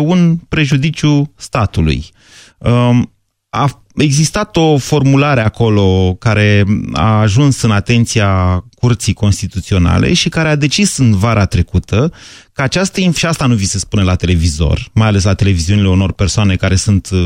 un prejudiciu statului. Um, a existat o formulare acolo care a ajuns în atenția Curții Constituționale și care a decis în vara trecută că această, și asta nu vi se spune la televizor, mai ales la televiziunile unor persoane care sunt,